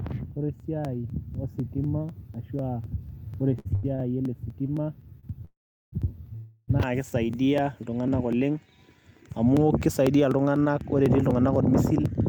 ore esiai ositima ashua ore esiai ele sitima naa kisaidia iltunganak oleng amu kisaidia iltunganak amu ore etii iltunganak ormisil naa ninye eitumia